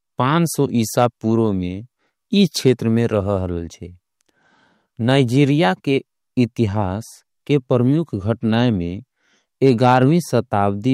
पांच सौ ईसा पूर्व से क्षेत्र में। रहल छे नाइजीरिया का इतिहास के प्रमुख घटनाएं। में ग्यारहवीं वीं शताब्दी